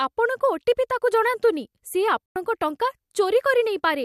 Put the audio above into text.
ଆପଣଙ୍କ ଓ.ଟି.ପି. ତା'କୁ ଜଣାନ୍ତୁନି । ସେ ଆପଣଙ୍କ ଟଙ୍କା ଚୋରି କରିନେଇପାରେ ।